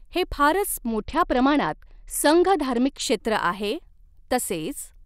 हे फारच मोठ्या प्रमाणात संघधार्मिक क्षेत्र आहे तसेच